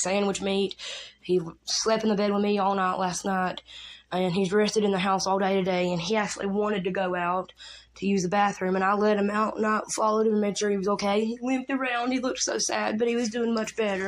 sandwich meat. He slept in the bed with me all night last night, and he's rested in the house all day today. And he actually wanted to go out to use the bathroom, and I let him out, and I followed him and made sure he was okay. He limped around. He looked so sad, but he was doing much better,